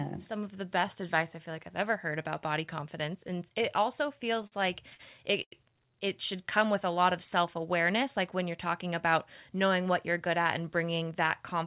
some of the best advice I feel like I've ever heard about body confidence. And it also feels like it it should come with a lot of self awareness, like when you're talking about knowing what you're good at and bringing that